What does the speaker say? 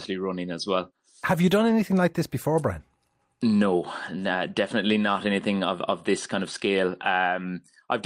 running as well. Have you done anything like this before, Brian? No, nah, definitely not anything of, of this kind of scale. Um, I've